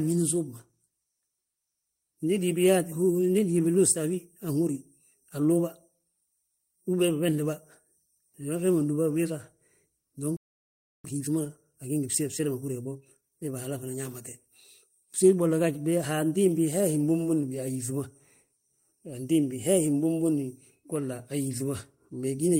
nñin suub ma, ndi diibi yaate, ndi diibi luusta a wi anhúri, anluw bà, uben anbesdi bà, wee ma undúba ubiiŧa; Dong yíŧi ma, agí ngi bsire, bsiri ma húrin yaa bo, beebi Haala ma fana ñaamate. Bsiri bolla gaaj, be antimbi hee hi mbunbun bi a yíŧi ma, antimbi hee hi mbubun goll a yíŧi ma, me hina